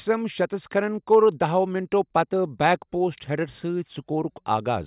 Maxim شتسکخَن کوٚر دَہو منٹَو پتہٕ بیک پوسٹ ہیڈرٕ سۭتۍ سکورُک آغاز۔